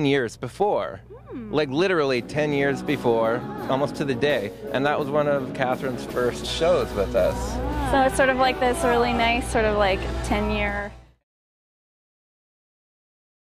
years before. Like literally 10 years before, almost to the day. And that was one of Kathryn's first shows with us. So it's sort of like this really nice, sort of like 10 year. And it was the first night I